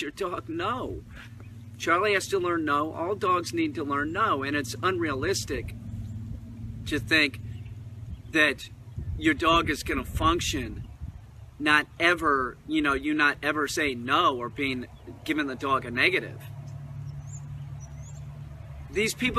your dog no. Charlie has to learn no. All dogs need to learn no. And it's unrealistic to think that your dog is going to function not ever, you know, you not ever say no or being giving the dog a negative. These people,